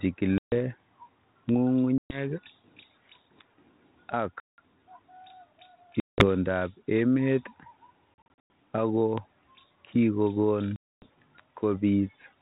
kechikile ng'ung'unyek ak itondab emet ako kikokon kobiit